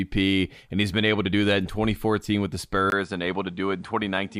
MVP. And he's been able to do that in 2014 with the Spurs and able to do it in 2019